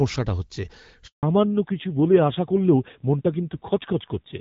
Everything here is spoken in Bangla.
সমস্যাটা হচ্ছে। সামান্য কিছু বলেই আশা করলেও মনটা কিন্তু খচখচ করছে।